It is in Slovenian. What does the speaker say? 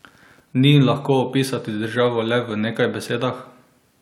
Ni lahko opisati državo le v nekaj besedah?